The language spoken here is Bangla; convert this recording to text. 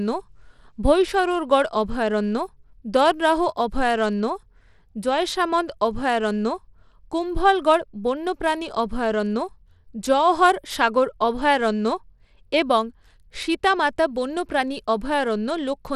ভৈসরোরগড় অভয়ারণ্য, দর্‌রাহ অভয়ারণ্য, জয়সামন্দ অভয়ারণ্য, কুম্ভলগড় বন্যপ্রাণী অভয়ারণ্য, জওহর সাগর অভয়ারণ্য এবং সীতা মাতা বন্যপ্রাণী অভয়ারণ্য লক্ষণীয়।